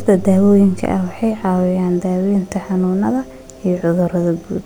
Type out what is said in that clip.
Dhirta daawooyinka ah waxay caawiyaan daaweynta xanuunada iyo cudurrada guud.